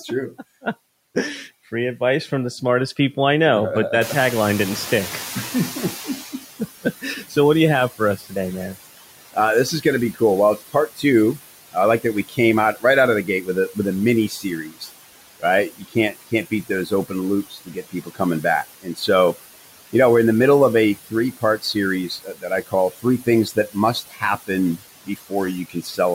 true. Free advice from the smartest people I know, but that tagline didn't stick. so, what do you have for us today, man? Uh, this is going to be cool. Well, it's part two. I like that we came out right out of the gate with a with a mini series, right? You can't can't beat those open loops to get people coming back, and so. You know, we're in the middle of a three part series uh, that I call Three Things That Must Happen Before You Can Sell